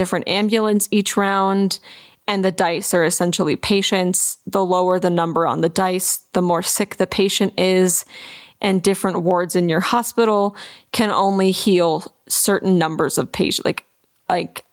different ambulance each round, and the dice are essentially patients. The lower the number on the dice, the more sick the patient is, and different wards in your hospital can only heal certain numbers of patients. Like, like